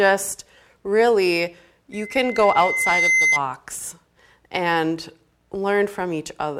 just really you can go outside of the box and learn from each